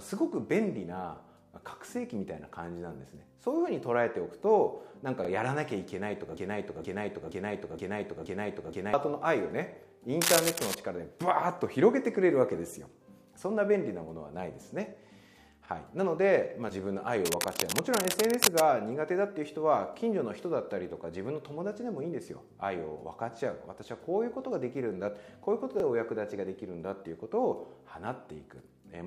すごく便利な覚醒期みたいな感じなんですねそういうふうに捉えておくとなんかやらなきゃいけないとかートの愛をねインターネットの力でバーッと広げてくれるわけですよそんな便利なものはないですねはい、なので、まあ、自分の愛を分かち合うもちろん SNS が苦手だっていう人は近所の人だったりとか自分の友達でもいいんですよ愛を分かち合う私はこういうことができるんだこういうことでお役立ちができるんだっていうことを放っていく、えー、